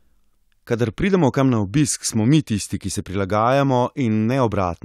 Kadar pridemo kam na obisk, smo mi tisti, ki se prilagajamo, in ne obratno,